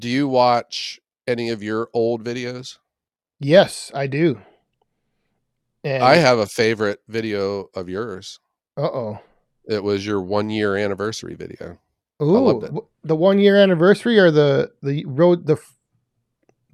do you watch any of your old videos? Yes, I do. And I have a favorite video of yours. Uh oh. It was your one year anniversary video. Ooh, the one year anniversary or the the road the